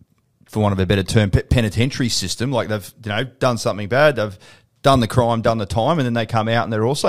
for want of a better term, penitentiary system, like they've you know done something bad, they've done the crime, done the time, and then they come out and they're also